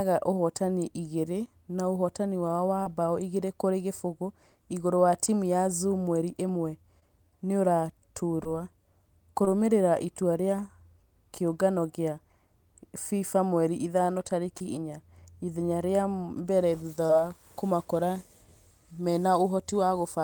ũhotani igĩrĩ nũ ũhotani wao wa bao igĩrĩ kũrĩ kĩbũgũ igũrũ wa timũ ya zoo mweri ĩmwe nĩũrarutirwa. Kũrũmĩrĩra itua rĩa kĩũngano gĩa fifamweri ithano tarĩki inya ......ithenya rĩa mbere thutha wa kũmakora mena ũhoti wa